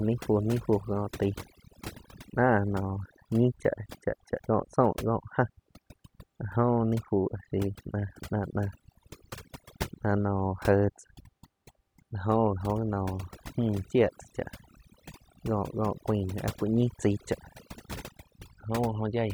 nain fu, ni fu ko taig náh noh ñi cha-cha kó ssóh ko áhh áh jo ni fú a si nah-nah, nah no je tzá la jo ji oh noh mju chia tzá cháa co-co cuain áh puo ñi chai chá la oh ji yaig